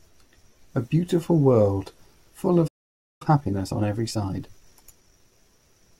A beautiful world, full of happiness on every side.